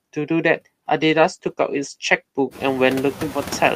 to do that Adidas took out its chequebook and went looking for talent